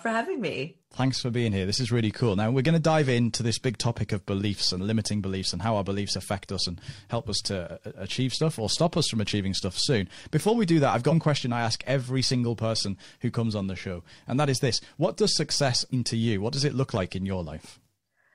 for having me. Thanks for being here. This is really cool. Now, we're going to dive into this big topic of beliefs and limiting beliefs and how our beliefs affect us and help us to uh, achieve stuff or stop us from achieving stuff soon. Before we do that, I've got one question I ask every single person who comes on the show, and that is this What does success mean to you? What does it look like in your life?